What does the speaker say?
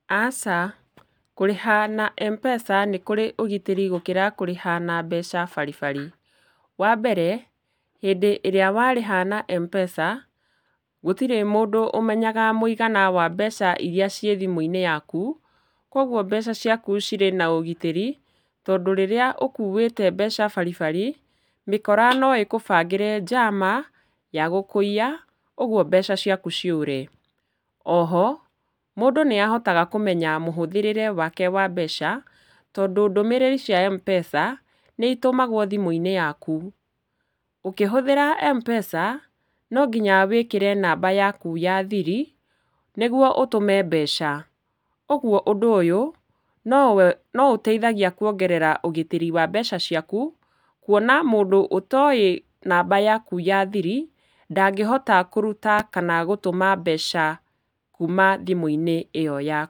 Aca, kũrĩha na mpesa nĩkũrĩ ũgitĩri gũkĩra kũrĩha na mbeca baribari. Wambere, hĩndĩ ĩrĩa warĩha na mpesa gũtirĩ mũndũ ũmenyaga mũigana wa mbeca iria cii thimu-inĩ yaku, kwoguo mbeca ciaku cirĩ na ũgitĩri tondũ rĩrĩa ũkuĩte mbeca baribari, mĩkora noĩkũbangĩre njama ya gũkũiya ũgwo mbeca ciaku ciũre. Oho, mũndũ nĩ ahotaga kũmenya mũhũthĩrĩre wake wa mbeca tondũ ndũmĩrĩri cia mpesa nĩitũmagwo thimũ-inĩ yakũ. Ũkĩhũthĩra mpesa, nonginya wĩkĩre namba yaku ya thiri nĩgwo ũtũme mbeca, ũgwo ũndũ ũyũ nowe, noũteithagia kuongerera ũgitĩri wa mbeca ciaku, kũona mũndũ ũtoĩ namba yaku ya thiri ndangĩhota kũruta kana gũtũma mbeca kuuma thimũ-inĩ ĩyo yaku.